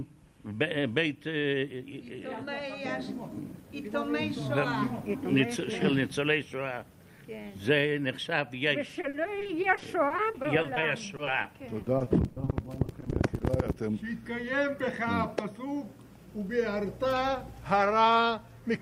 בית... יתומי שואה. של ניצולי שואה. כן. זה נחשב יש. ושלא יהיה שואה בעולם. ילדי השואה. כן. תודה, תודה רבה לכם, יקיריי. אתם... שיתקיים בך הפסוק, ובהרת הרע